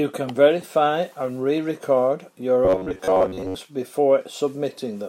can verify and re-record your own recordings before submitting